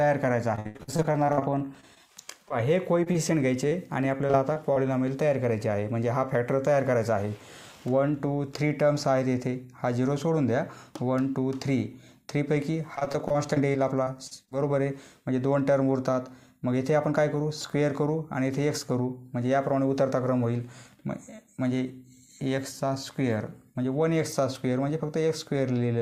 तयार करायचा आहे कसं करणार आपण प हे कोइफिशियंट घ्यायचे आणि आपल्याला आता पॉलिनॉमेल तयार करायचे आहे म्हणजे हा फॅक्टर तयार करायचा आहे वन टू थ्री टर्म्स आहेत येथे हा झिरो सोडून द्या वन टू थ्री थ्रीपैकी हा तर कॉन्स्टंट येईल आपला बरोबर आहे म्हणजे दोन टर्म उरतात मग इथे आपण काय करू स्क्वेअर करू आणि इथे एक्स करू म्हणजे याप्रमाणे उतरता क्रम होईल म्हणजे एक्सचा स्क्वेअर म्हणजे वन एक्सचा स्क्वेअर म्हणजे फक्त एक्स स्क्वेअर लिहिलेला